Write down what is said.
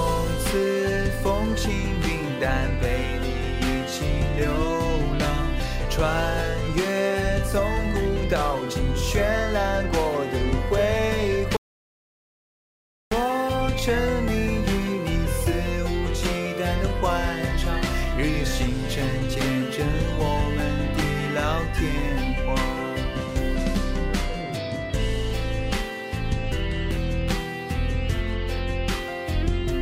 此风轻云淡，陪你一起流